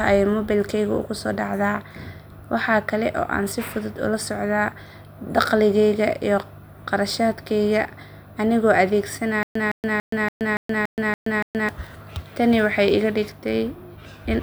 ayay moobilkayga ugu soo dhacdaa. Waxa kale oo aan si fudud ula socdaa dakhligayga iyo kharashaadkayga anigoo adeegsanaya Tani waxay iga dhigtay in